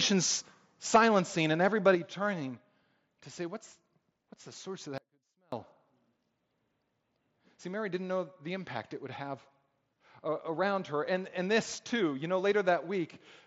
silencing and everybody turning to say, What's, what's the source of that smell? See, Mary didn't know the impact it would have uh, around her. And, and this, too, you know, later that week,